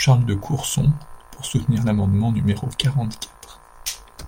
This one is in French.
Charles de Courson, pour soutenir l’amendement numéro quarante-quatre.